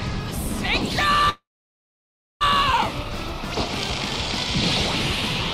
Synchro!